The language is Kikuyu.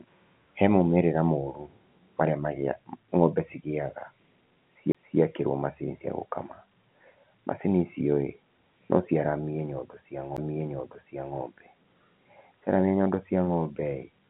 He maumĩrĩra moru marĩa ngombe cigĩaga ciekiruo macini cia gũkama. Macini icio ĩ, no ciaramie nyondo cia ng'ombe. Ciaramia nyondo cia ngombe ĩ,